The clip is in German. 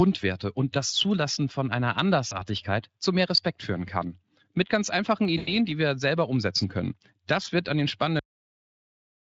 Grundwerte und das Zulassen von einer Andersartigkeit zu mehr Respekt führen kann. Mit ganz einfachen Ideen, die wir selber umsetzen können. Das wird an den spannenden